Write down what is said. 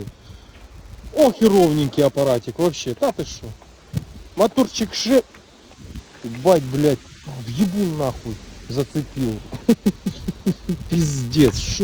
О, херовненький аппаратик вообще. Та ты что? Моторчик же... Бать, блядь. Ебу нахуй. Зацепил. Пиздец. Что